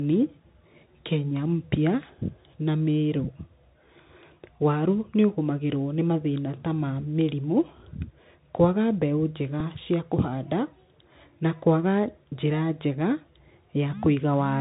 kenya-mpya na mĩrũ. Waru nĩũgũmagĩrwo nĩ mathĩna ta ma mĩrimũ, kũaga mbeũ njega cia kũhanda na kũaga njĩra njega ya kũiga waru